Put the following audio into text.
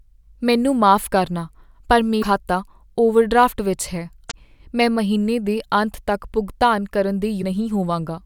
ਮੈਨੂੰ ਮਾਫ਼ ਕਰਨਾ, ਪਰ ਮੇਰਾ ਖਾਤਾ ਓਵਰਡ੍ਰਾਫਟ ਵਿੱਚ ਹੈ ਮੈਂ ਮਹੀਨੇ ਦੇ ਅੰਤ ਤੱਕ ਭੁਗਤਾਨ ਕਰਨ ਦੇ ਯੋਗ ਨਹੀਂ ਹੋਵਾਂਗਾ।